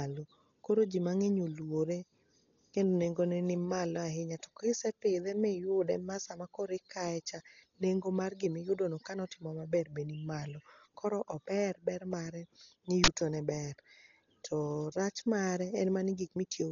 malo, koro ji mang'eny olwore, kendo nengone ni malo ahinya to kisepidhe miyude ma sama koro ikayecha, nengo mar gimiyudono kano timo maber be nimalo. Koro ober, ber mare ni yutone ber, to rach mare en ma ni gik mitiyogo